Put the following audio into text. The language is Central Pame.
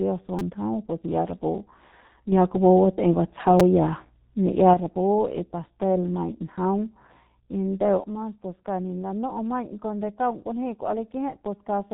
dios bandajau pus ya rapu ya kupu bat'ei batsajau ya mi'ia rapu y pastel maiñ njaung y ndeu mas pus kauk ni lanu'u maiñ kuande kauk kunji kua likijit pus kasi